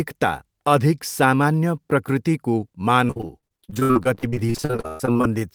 अधिक सामान्य प्रकृतिको मान हो जुन गतिविधिसँग सम्बन्धित